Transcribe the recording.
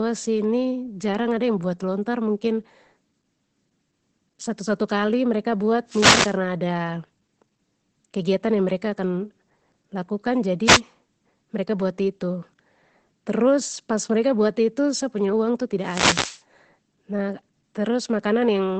sini jarang ada yang buat lontar mungkin, satu satu kali mereka buat mungkin karna ada, kegiatan yang mereka akan lakukan jadi, mereka buat itu, terus pas mereka buat itu sa punya uang tu tida ada, nah terus makanan yang